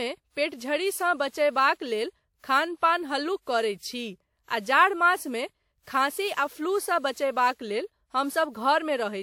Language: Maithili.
पेटझड़ीसँ बचयबाक लेल खान पान हल्लुक करैत छी आ जाड़ मासमे खाँसी आ फ्लूसँ बचयबाक लेल हमसब घरमे रहैत